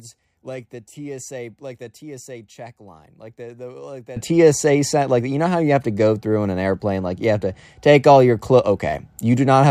like the TSA like the TSA check line like the, the like the TSA set like you know how you have to go through in an airplane like you have to take all your clothes okay you do not have